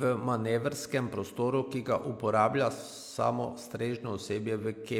manevrskem prostoru, ki ga uporablja samo strežno osebje v